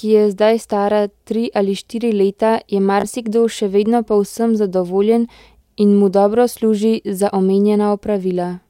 ki je zdaj stara tri ali štiri leta, je marsikdo še vedno povsem zadovoljen in mu dobro služi za omenjena opravila.